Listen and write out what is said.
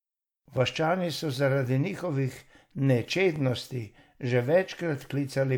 Vaščani so zaradi njihovih nečednosti že večkrat klicali